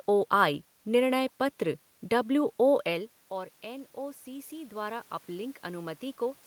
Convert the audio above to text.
ओ I, निर्णय पत्र, W O L और एन ओ सी सी द्वारा अपलिंक अनुमति को